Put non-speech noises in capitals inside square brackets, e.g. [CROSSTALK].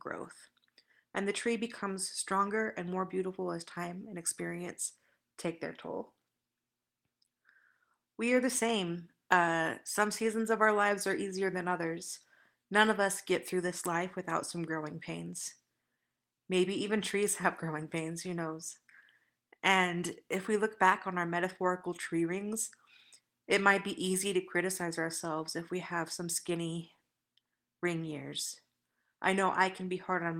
growth. And the tree becomes stronger and more beautiful as time and experience take their toll. We are the same uh, some seasons of our lives are easier than others. None of us get through this life without some growing pains. Maybe even trees have [LAUGHS] growing pains, who knows? And if we look back on our metaphorical tree rings, it might be easy to criticize ourselves if we have some skinny ring years. I know I can be hard on